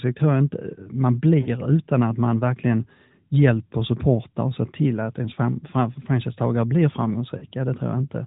tror jag inte eh, man blir utan att man verkligen hjälper och supportar och ser till att ens fram, fram, franchisetagare blir framgångsrika. Det tror jag inte.